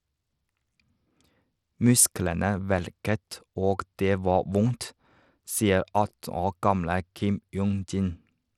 Musklene verket og det var vondt, sier 18 år gamle Kim Myung-jin.